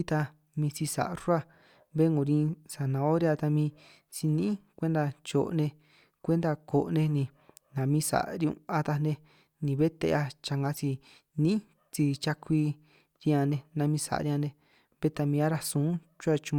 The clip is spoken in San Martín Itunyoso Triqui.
ta min si sa' rruhua bé 'ngo rin sanahoria ta min sí ni'ín kwenta cho' nej kwenta koo' nej ni namin sa' riñun' ataj nej, ni bé ta 'hiaj cha'ngaj si níin' si chakwi riñan nej namin sa' riñan nej bé ta min aráj sun únj chuhua